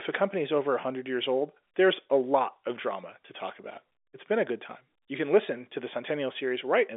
if a company is over 100 years old, there's a lot of drama to talk about. It's been a good time. You can listen to the Centennial series right in